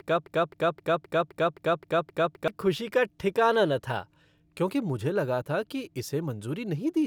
खुशी का ठिकाना न था क्योंकि मुझे लगा था कि इसे मंज़ूरी नहीं दी